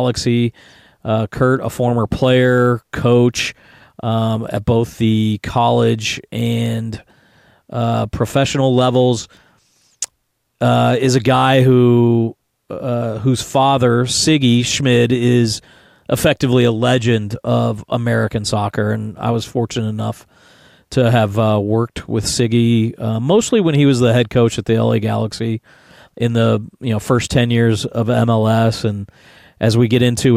Galaxy. Uh, Kurt, a former player, coach um, at both the college and uh, professional levels, uh, is a guy who uh, whose father Siggy Schmid is effectively a legend of American soccer. And I was fortunate enough to have uh, worked with Siggy uh, mostly when he was the head coach at the LA Galaxy in the you know first ten years of MLS, and as we get into